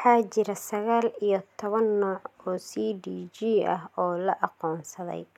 jira sagaal iyo toban nooc oo CDG ah oo la aqoonsaday.